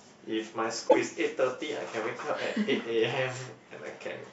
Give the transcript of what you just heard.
if my school is eight thirty I can wake up at eight A_M and I can